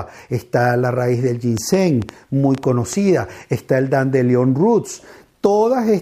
está la raíz del ginseng, muy conocida, está el dandelion roots todas